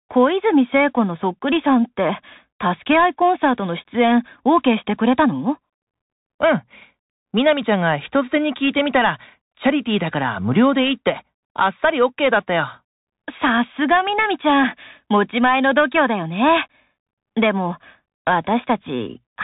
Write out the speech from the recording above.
小泉聖子のそっくりさんって、助け合いコンサートの出演、OK してくれたのうん。みなみちゃんが人捨てに聞いてみたら、チャリティーだから無料でいいって、あっさり OK だったよ。さすがみなみちゃん、持ち前の度胸だよね。でも、私たち、